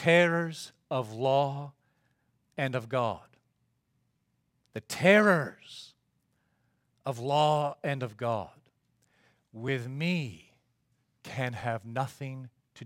Terrors of Law and of God. The terrors of law and of God with me can have nothing to